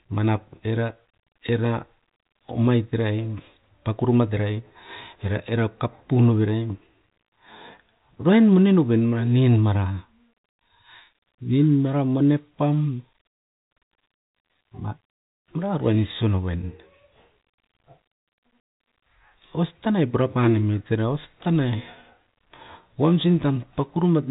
manap era-era omait erai pakurumat erai, era era kapu noveraim, uruain mone noven maranin mara, ninmara manepam, mara uruain sunoven. Os tanai pura panimit era os tanai, daka punovera pakurumat ueban mone sunoven, ostanai pura panomiot era ostanai. Uamsin tan pakurumat